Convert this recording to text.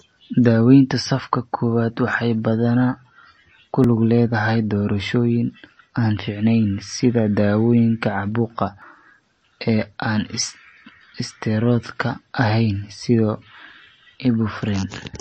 Daawaynta safka kowaad waxay badanaa ku lug leedahay doorashooyin aan fiicneyn sida dawooyinka caabuqa ee aan isteeroodhka ahayn sida Ibuprofen.